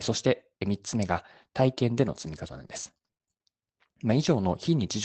そして3つ目が体験での積み重ねです。まあ、以上の非日